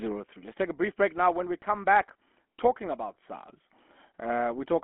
a brief break now. When we come back, talking about SARS, uh, we talk